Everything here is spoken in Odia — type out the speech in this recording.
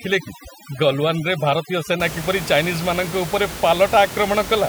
ଦେଖିଲେ କି ଗଲୱାନରେ ଭାରତୀୟ ସେନା କିପରି ଚାଇନିଜ୍‌ମାନଙ୍କ ଉପରେ ପାଲଟା ଆକ୍ରମଣ କଲା?